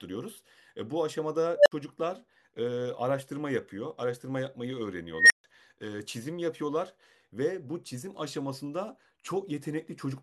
yaptırıyoruz. E, bu aşamada çocuklar e, araştırma yapıyor. Araştırma yapmayı öğreniyorlar. E, çizim yapıyorlar ve bu çizim aşamasında çok yetenekli çocuklar